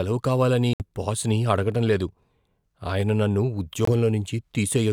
సెలవు కావాలని బాస్ని అడగడం లేదు. ఆయన నన్ను ఉద్యోగంలో నుంచి తీసేయొచ్చు.